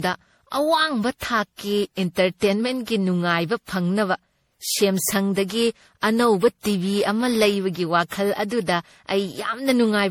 ꯑꯋꯥꯡꯕ ꯊꯥꯛꯀꯤ ꯑꯦꯟꯇꯔꯇꯦꯟꯃꯦꯟꯠꯀꯤ ꯅꯨꯡꯉꯥꯏꯕ ꯐꯪꯅꯕ ꯁꯦꯝꯁꯪꯗꯒꯤ ꯑꯅꯧꯕ ꯇꯤ. ꯚꯤ. ꯑꯃ ꯂꯩꯕꯒꯤ ꯋꯥꯈꯜ ꯑꯗꯨꯗ ꯑꯩ ꯌꯥꯝꯅ ꯅꯨꯡꯉꯥꯏꯕ